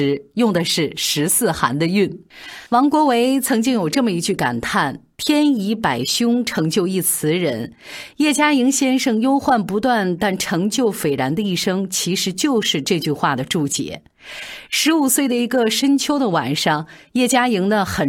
诗，用的是十四寒的韵。王国维曾经有这么一句感叹。天以百凶成就一词人，叶嘉莹先生忧患不断，但成就斐然的一生，其实就是这句话的注解。十五岁的一个深秋的晚上，叶嘉莹呢，很